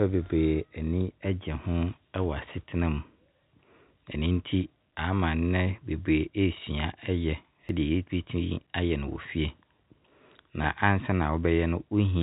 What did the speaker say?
bebree ani gye ho ɛwɔ asetena mu. Ɛno nti nnɛ ama bebree ɛsua yɛ, sedeɛ yɛbɛtumi ayɛ no wɔ fie. Na ansa na wo bɛyɛ no, wo hia